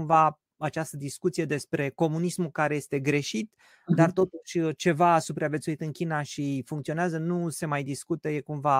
cumva această discuție despre comunismul care este greșit, dar totuși ă, ceva a supraviețuit în China și funcționează, nu se mai discută, e cumva